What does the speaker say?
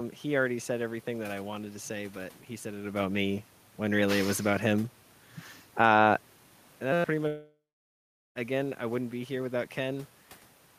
He already said everything that I wanted to say, but he said it about me when really it was about him. Uh, and that's pretty much again, I wouldn't be here without Ken.